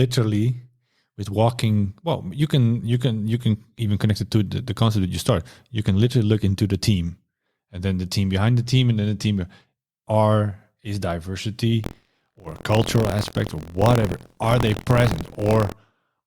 literally with walking. Well, you can you can you can even connect it to the, the concept that you start. You can literally look into the team, and then the team behind the team, and then the team are is diversity or a cultural aspect or whatever are they present or